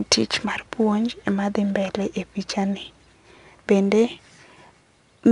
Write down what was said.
tich mar puonj ema dhi mbele e pichani. Bende,